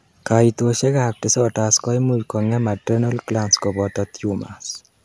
kaitosiek ab disorders koimuch kongem adrenal glands koboto tumors